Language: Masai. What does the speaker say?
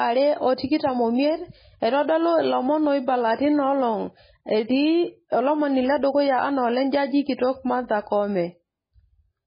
tikitam oimiet, eitodolu ilomon oibala teina olong' etii olomoni ledukuya anaa ole jaji kitok martha koome.